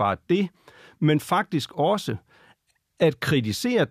bare det, men faktisk også at kritisere